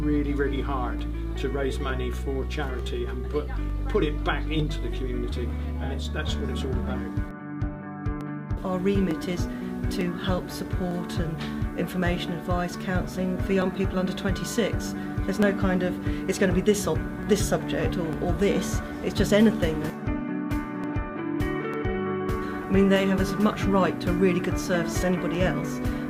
really, really hard to raise money for charity and put put it back into the community, and it's that's what it's all about. Our remit is to help support and information, advice, counselling for young people under 26. There's no kind of, it's going to be this or this subject or, or this, it's just anything. I mean, they have as much right to a really good service as anybody else. And